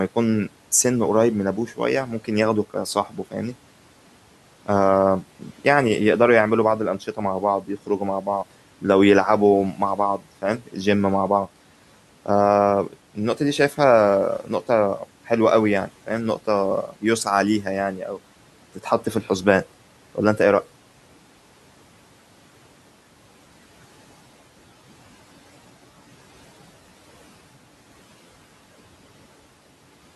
يكون سنه قريب من ابوه شويه ممكن ياخده كصاحبه فاهمني يعني يقدروا يعملوا بعض الانشطه مع بعض يخرجوا مع بعض لو يلعبوا مع بعض فاهم جيم مع بعض آه النقطة دي شايفها نقطة حلوة قوي يعني فاهم نقطة يسعى ليها يعني أو تتحط في الحسبان ولا أنت إيه رأيك؟